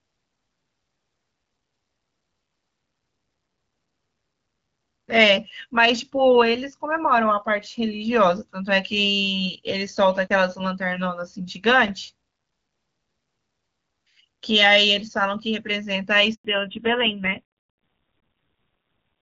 É, mas tipo, eles comemoram a parte religiosa, tanto é que eles soltam aquelas lanternonas assim gigantes. Que aí eles falam que representa a estrela de Belém, né?